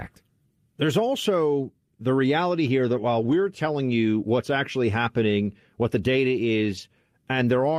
There's also the reality here that while we're telling you what's actually happening, what the data is, and there are